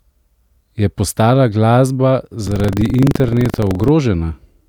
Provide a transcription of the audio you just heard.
Je postala glasba zaradi interneta ogrožena?